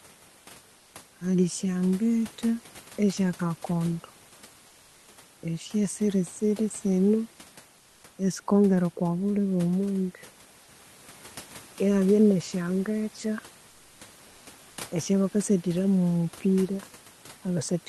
hali esyangetha esya kakondo esyesirisiri siino esikangora okwabhuli bwo mundu. Ihabya nesyengetha esyebakasathira mwomupira, abasathi